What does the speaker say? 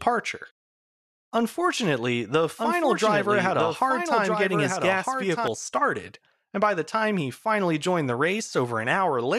departure. Unfortunately, the final driver had a hard time getting his gas vehicle started, and by the time he finally joined the race over an hour